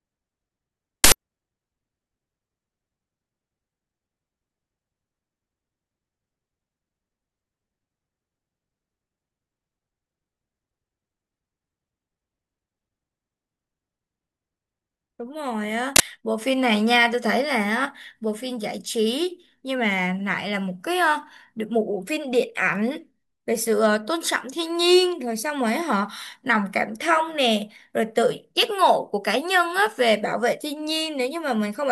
Đúng rồi á, bộ phim này nha, tôi thấy là á, bộ phim giải trí nhưng mà lại là một cái ờ, được một bộ phim điện ảnh về sự ờ, tôn trọng thiên nhiên rồi xong rồi họ lòng cảm thông nè rồi tự giác ngộ của cá nhân á về bảo vệ thiên nhiên nếu như mà mình không